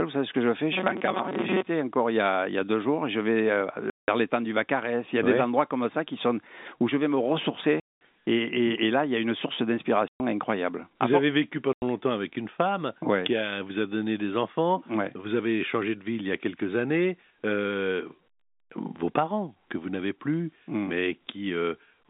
vous savez ce que je fais Je vais en Camargue, et j'y étais encore il y, a, il y a, deux jours, je vais euh, vers l'étang du Vacarès, il y a des endroits comme ça qui sont où je vais me ressourcer, et, et, là, il y a une source d'inspiration incroyable. Vous avez vécu pendant longtemps avec une femme qui vous a donné des enfants, vous avez changé de ville il y a quelques années, euh, vos parents que vous n'avez plus, mm. mais qui euh,